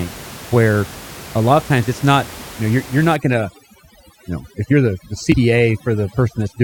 Tank where a lot of times it's not, you know, you're, you're not going to, you know, if you're the, the CPA for the person that's